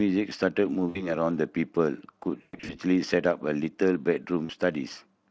music started moving around the people could set up little bedroom studies